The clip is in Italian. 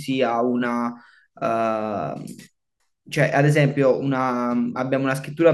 sia una, eh, cioè, ad esempio, una- abbiamo una scrittura